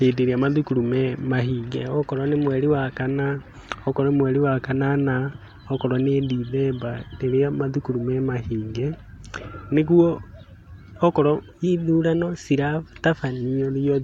hĩndĩ ĩrĩa mathukuru me mahinge okorwo nĩ mweri wa kana, okorwo nĩ mweri wa kanana, okorwo nĩ mweri wa Dithemba, rĩrĩa mathukuru me mahinge. Nĩguo okorwo ithurano ciratabanĩrio